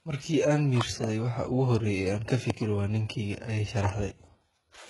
"Markii aan miyirsaday, waxa ugu horreeya ee aan ka fikiro waa ninkeyga," ayay sharaxday.